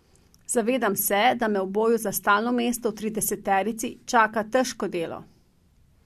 Zavedam se, da me v boju za stalno mesto v trideseterici čaka težko delo.